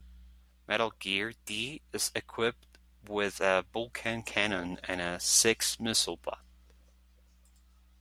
Metal Gear D is equipped with a Vulcan cannon and a six-missile pod.